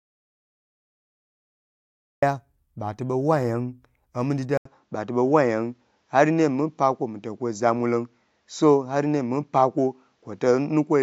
omiya boto wayan omidida batobo wayan har naye mi pa kwo mito kwo zamulun so ar nayi mi pako kwo to nukwoyi